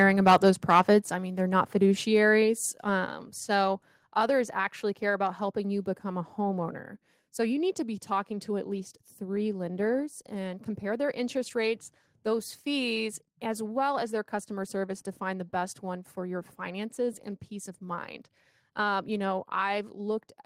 about those profits. I mean, they're not fiduciaries. Um, so, others actually care about helping you become a homeowner. So, you need to be talking to at least three lenders and compare their interest rates, those fees, as well as their customer service to find the best one for your finances and peace of mind. Um, you know, I've looked